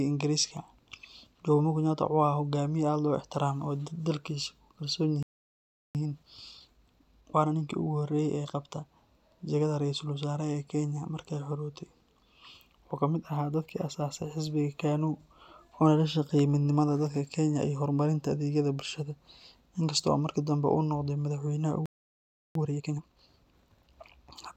Ingiriiska. Jomo Kenyatta wuxuu ahaa hoggaamiye aad loo ixtiraamo oo dadkiisu ku kalsoon yihiin, waana ninkii ugu horreeyay ee qabta jagada Ra’iisul Wasaaraha ee Kenya markay xorowday. Waxa uu ka mid ahaa dadkii aas-aasay xisbigii KANU, wuxuuna ka shaqeeyay midnimada dadka Kenya iyo horumarinta adeegyada bulshada. Inkasta oo markii dambe uu noqday Madaxweynaha ugu horreeyay ee Kenya,